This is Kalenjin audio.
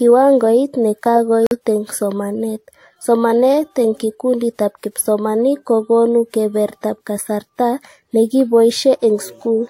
kiwangoit nekakikoit eng somanet, somanet eng kikunditab kipsomanink kokonu keebertaab kasarta nekiboishe eng skul